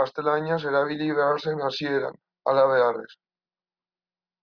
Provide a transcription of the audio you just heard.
gaztelaniaz erabili behar zen hasieran, halabeharrez.